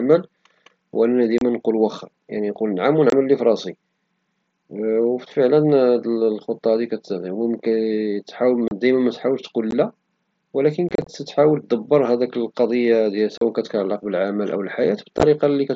العمل هو أنني دايما نقول وخا، نقل نعم ونعمل لي فراسي، وفعلا هد الخطة ديما كتعاون، تحاول متقولش لا وكلن كتحاول دبر الأمور لي كتعلق بالحياة أو العمل بطريقة لي